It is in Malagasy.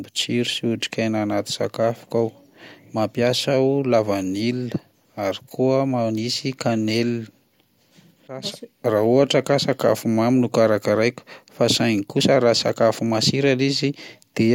tsiro sy otrikaina anaty sakafoko aho: mampiasa aho lavanila ary koa manisy kanelina raha ohatra ka sakafo mamy no karakaraiko fa saingy kosa raha sakafo masira lay izy dia